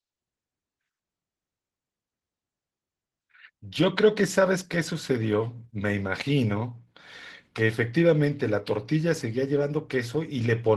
Yo creo que sabes qué sucedió, me imagino, que efectivamente la tortilla seguía llevando queso y le